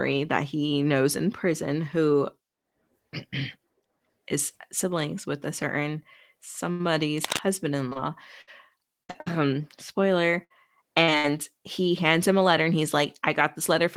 that he knows in prison who is siblings with a certain somebody's husband-in-law. Spoiler and he hands him a letter and he's like, I got this letter